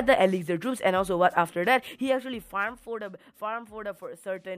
the elixir troops and also what after that he actually farmed for the farm for the for certain